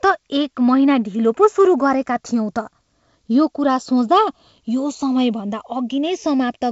त एक महिना ढिलो पो सुरु गरेका थियौँ त। यो कुरा सोच्दा यो समयभन्दा अघि नै समाप्त